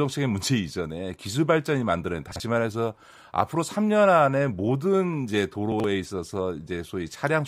문제 이전에 기술 발전이 만들어는 다시 말해서 앞으로 3년 안에 모든 이제 도로에 있어서 이제 소위 차량